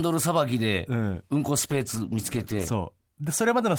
ドルさばきで、うん、こスペース見つけてそうで、それまでの